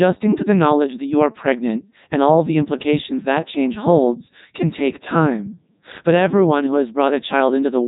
Adjusting to the knowledge that you are pregnant and all the implications that change holds can take time. But everyone who has brought a child into the